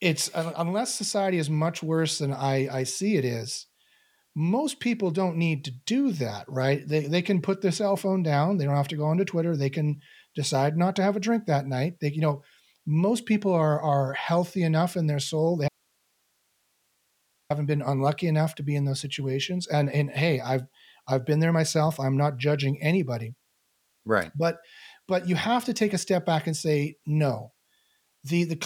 it's unless society is much worse than I, I see it is, most people don't need to do that, right? They, they can put their cell phone down. They don't have to go onto Twitter. They can decide not to have a drink that night. They, you know, most people are, are healthy enough in their soul. They haven't been unlucky enough to be in those situations. And, and hey, I've, I've been there myself. I'm not judging anybody. Right. But, but you have to take a step back and say, no, the the